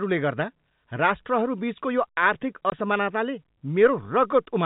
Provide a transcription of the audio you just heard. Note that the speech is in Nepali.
गर्दा राष्ट्रहरू बिचको यो आर्थिक असमानताले मेरो रगत